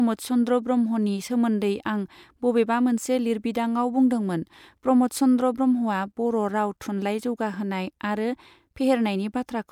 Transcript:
प्रमद चंन्द्र ब्रह्मनि सोमोन्दै आं बबेबा मोनसे लिरबिदांआव बुंदोंमोन प्रमद चन्द्र ब्रहमआ बर राव थुनलाइ जौगाहोनाय आरो फेहेरनायनि बाथ्राखौ